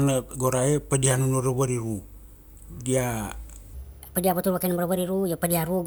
go ra e, padia nunure ra variru. Dia, padia vatur vake nam ra variru, io padia ru